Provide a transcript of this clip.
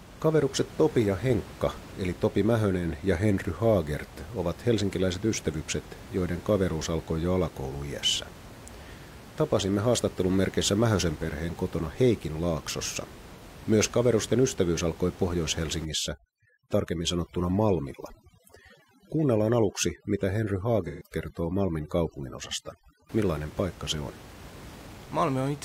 Kaverukset Topi ja Henkka, eli Topi Mähönen ja Henry Haagert, ovat helsinkiläiset ystävykset, joiden kaveruus alkoi jo alakouluiässä. Tapasimme haastattelun merkeissä Mähösen perheen kotona Heikin laaksossa. Myös kaverusten ystävyys alkoi Pohjois-Helsingissä, tarkemmin sanottuna Malmilla. Kuunnellaan aluksi, mitä Henry Haagert kertoo Malmin kaupunginosasta. Millainen paikka se on? Malmi on itse